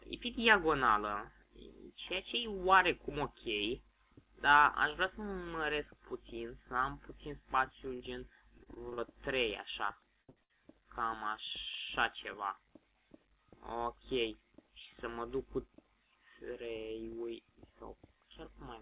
E pe diagonală, ceea ce e oarecum ok, dar aș vrea să mă măresc puțin, să am puțin spațiu gen vreo 3 așa. Cam așa ceva. Ok. Și să mă duc cu 3 ui, sau chiar cu mai mult.